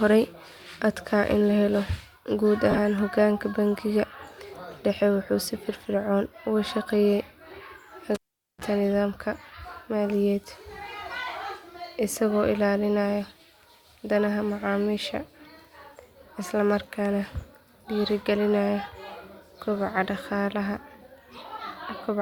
adkaa in la helo guud ahaan hoggaanka bangiga dhexe wuxuu si firfircoon uga shaqeeyay nidaamka maaliyadeed isagoo ilaalinaya danaha macaamiisha isla markaana dhiirrigelinaya kobaca dhaqaalaha